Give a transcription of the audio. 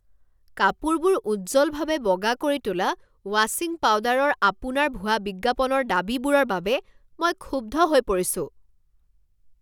কাপোৰবোৰ উজ্জ্বলভাৱে বগা কৰি তোলা ৱাশ্বিং পাউডাৰৰ আপোনাৰ ভুৱা বিজ্ঞাপনৰ দাবীবোৰৰ বাবে মই ক্ষুব্ধ হৈ পৰিছোঁ।